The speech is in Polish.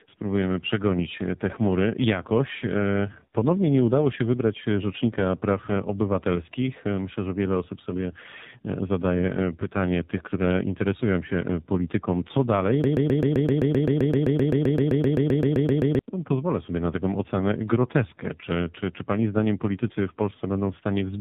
spróbujemy przegonić e, te chmury jakoś. Ponownie nie udało się wybrać Rzecznika Praw Obywatelskich. Myślę, że wiele osób sobie zadaje pytanie, tych, które interesują się polityką, co dalej, no, pozwolę sobie na taką ocenę groteskę. Czy, czy, czy pani zdaniem politycy w Polsce będą w stanie wzbić